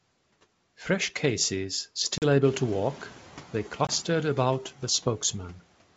Fresh cases, still able to walk, they clustered about the spokesman.